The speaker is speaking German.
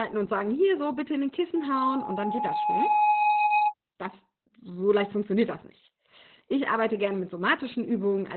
halten und sagen, hier so bitte in den Kissen hauen und dann geht das schon. Das, so leicht funktioniert das nicht. Ich arbeite gerne mit somatischen Übungen,